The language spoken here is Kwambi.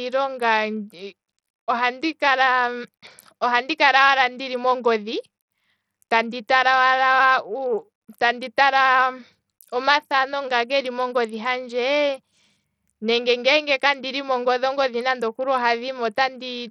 iilonga, ohandi kala wala ndili mongodhi, tandi tala tandi tala omathano nga geli mongodhi handje, nenge ngele kandina ongodhi hapwa, otandi hi